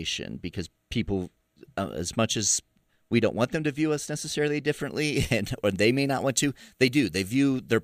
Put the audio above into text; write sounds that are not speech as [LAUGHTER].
because people, uh, as much as we don't want them to view us necessarily differently, [LAUGHS] and or they may not want to, they do. They view their